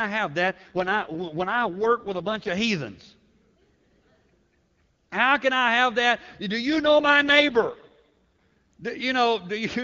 have that when I, when I work with a bunch of heathens? How can I have that? Do you know my neighbor? Do you know, do you